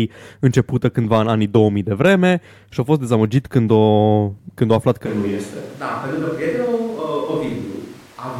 începută cândva în anii 2000 de vreme și a fost dezamăgit când o, când o aflat că nu este. Da, pentru că prietenul uh, Ovidiu a